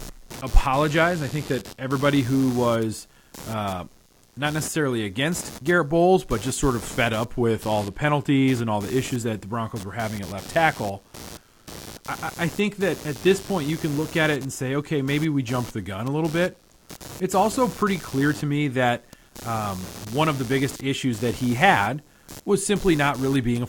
apologize. I think that everybody who was uh, not necessarily against Garett Bolles, but just sort of fed up with all the penalties and all the issues that the Broncos were having at left tackle. I, I think that at this point, you can look at it and say, okay, maybe we jumped the gun a little bit. It's also pretty clear to me that um, one of the biggest issues that he had was simply not really being a